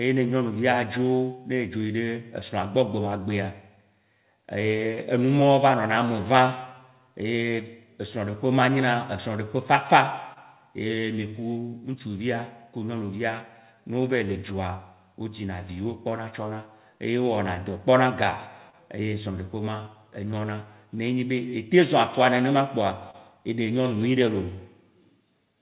Eye ne nyɔnuvia dzo, ne dzo yi ɖe esrɔ̃a gbɔ gbemagbea, enumɔwo va nɔna eme vam eye esrɔ̃ɖeƒe ma nyena srɔ̃ɖeƒe fafa. Ye mì ku ŋtsuvia ku nyɔnuvia ne wo va yi le dzua, wo dzinavi wo kpɔna tsɔna, eye wo wɔna dɔ kpɔna ga, eye srɔɖeƒe ma anyona ne nye be atem zɔa afɔa nenema kpoa eɖe nyɔnu nyuiɖe loo.